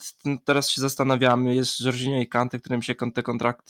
teraz się zastanawiamy, jest Jorginho i Kante, którym się te kontrakty